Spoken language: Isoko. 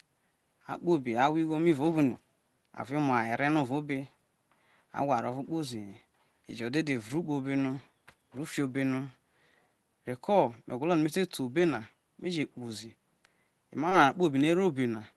awo, igho mi evao obone are mue e̱re